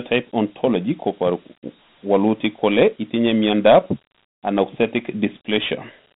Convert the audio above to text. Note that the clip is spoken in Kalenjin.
Phenotype Ontology koporu wolutik kole itinye Miondap Anauxetic dysplasia.